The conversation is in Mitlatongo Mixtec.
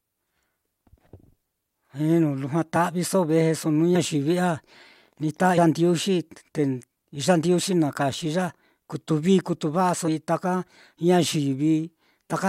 Weno lujua ta'viso veso ñuñayivi nitaa iyandiuxite iyandiuxi na kaxi ya kutu viivkutu va'aso i'i ta ñayivi, taka